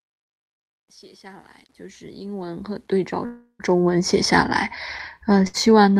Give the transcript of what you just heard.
写下来，就是英文和对照中文写下来。嗯，希望